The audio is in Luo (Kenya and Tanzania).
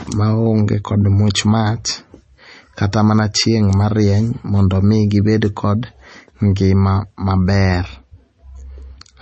maonge kod much mach kata mana chieng marieny mondo mi gibed kod ngima maber.